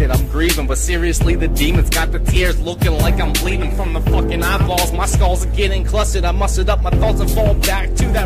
that I'm grieving. But seriously, the demons got the tears looking like I'm bleeding from the fucking eyeballs. My skulls are getting clustered. I mustered up my thoughts and fall back to that